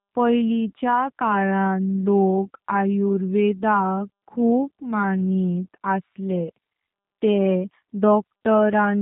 पहिलच्या काळान लोक आयुर्वेदाक खूप मानित असले ते डॉक्टर